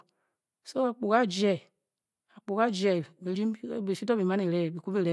oshie so apkorga te ajiu bading be piya mani de because reng